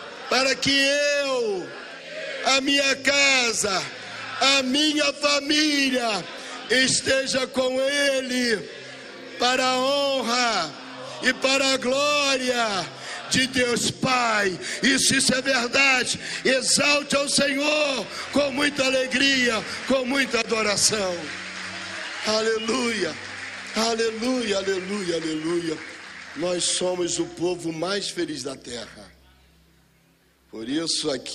para que eu, a minha casa, a minha família esteja com Ele para a honra e para a glória de Deus Pai. E se isso é verdade, exalte ao Senhor com muita alegria, com muita adoração. Aleluia, aleluia, aleluia, aleluia. Nós somos o povo mais feliz da terra. Por isso